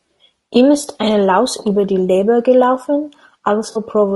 Ihm ist eine Laus über die Leber gelaufen, also